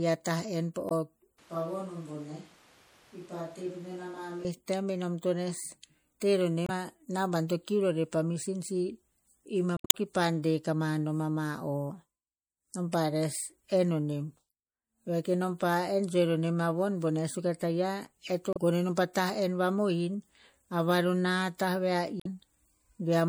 a, tah enn po pa von o boneh. I pa teh pet enon ama meh tem enom to nes teh roh nem a namban to kiu rer pa misin si im ki pa deh kamanom ama o, nam pa res enn o nem. Veh ko nom pa enjoy ro nem a von boneh suk a taia e to gon enon pa tah enn va mohin, a varona, tah ve a ge a